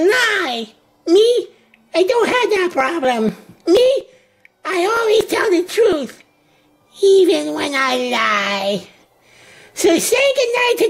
lie. Me, I don't have that problem. Me? I always tell the truth, even when I lie. So say goodnight to